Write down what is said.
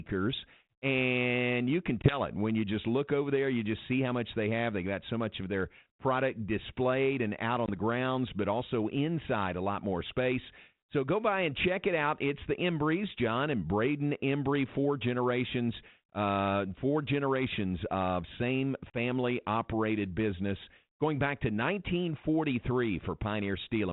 acres. And you can tell it when you just look over there, you just see how much they have. They got so much of their product displayed and out on grounds, but also inside a lot more space. So go by and check it out. It's the Embrys, John and Braden Embry, four generations, uh, four generations of same family operated business going back to 1943 for Pioneer Steel